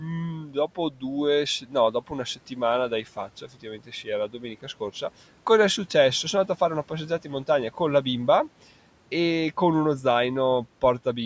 mm, dopo due, no, dopo una settimana dai faccio, effettivamente sì, era domenica scorsa, cosa è successo? Sono andato a fare una passeggiata in montagna con la bimba e con uno zaino porta